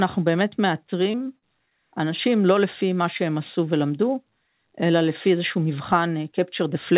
אנחנו באמת מאתרים אנשים לא לפי מה שהם עשו ולמדו, אלא לפי איזשהו מבחן אה, capture the